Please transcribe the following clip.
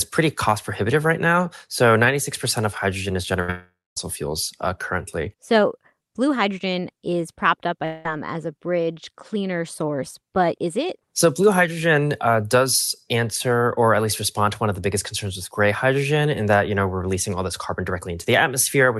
pretty cost prohibitive right now. So 96% of hydrogen is generated fossil fuels deals uh, currently. So Blue hydrogen is propped up by some as a bridge cleaner source, but is it? So, blue hydrogen uh, does answer or at least respond to one of the biggest concerns with gray hydrogen in that, you know, we're releasing all this carbon directly into the atmosphere,